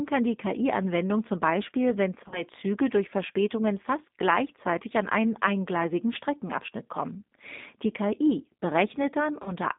kann die KI-Anwendung zum Beispiel, wenn zwei Züge durch Verspätungen fast gleichzeitig an einen eingleisigen Streckenabschnitt kommen. Die KI berechnet dann unter